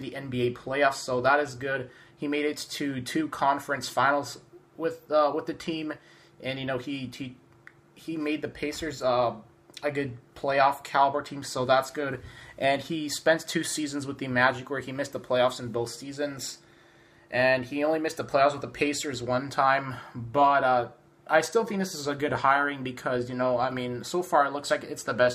the NBA playoffs, so that is good. He made it to two conference finals with uh, with the team, and you know he he he made the Pacers uh, a good playoff caliber team, so that's good. And he spent two seasons with the Magic, where he missed the playoffs in both seasons, and he only missed the playoffs with the Pacers one time, but uh, I still think this is a good hiring because, you know, I mean, so far it looks like it's the best